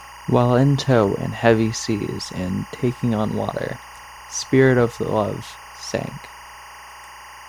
While in tow in heavy seas and taking on water, "Spirit of Love" sank.